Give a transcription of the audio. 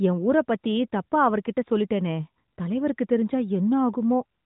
என் ஊர பத்தி தப்பா அவர் கிட்ட சொல்லிட்டேனே, தலைவருக்குத் தெரிஞ்சா என்னாகுமோ ?